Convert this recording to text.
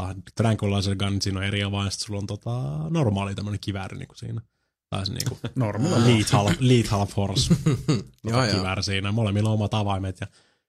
tranquilizer gun, siinä on eri avain, sulla on tota, normaali tämmöinen kivääri niinku siinä. Tai se niinku Lethal, Lethal Force. joo, joo. siinä. Molemmilla on omat avaimet ja